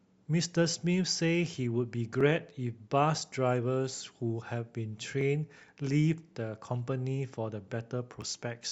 Mister Smith say he would be glad if bus drivers who have been trained leave the company for the better prospects